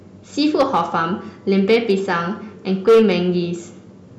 seafood Hor Fun Lemper Pisang and Kueh Manggis